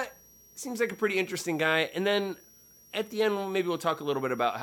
seems like a pretty interesting guy. And then at the end, maybe we'll talk a little bit about